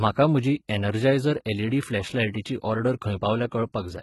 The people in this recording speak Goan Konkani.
म्हाका म्हजी एनर्जायझर एलईडी फ्लॅशलायटीची ऑर्डर खंय पावल्या कळपाक जाय